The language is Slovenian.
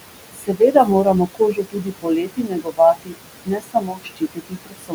Seveda moramo kožo tudi poleti negovati, ne samo ščititi pred